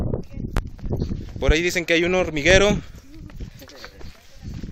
Por ahí dicen que hay un hormiguero.